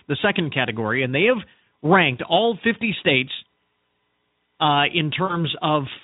the second category, and they have ranked all 50 states uh, in terms of